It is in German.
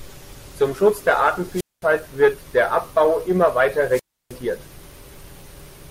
Zum Schutz der Artenvielfalt wird der Abbau immer weiter reglementiert.